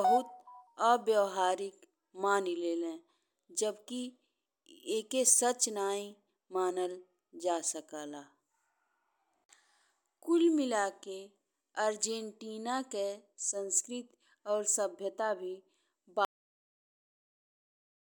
बहुत अव्यवहारिक मान ले लें जबकि ई सच नाहीं मानल जा सकला। कुल मिला के अर्जेन्टीना के संस्कृति और सभ्यता भी